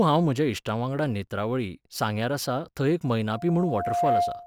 हांव म्हज्या इश्टांवांगडा नेत्रावळी, सांग्यार आसा, थंय एक मैनापी म्हूण वॉटरफॉल आसा,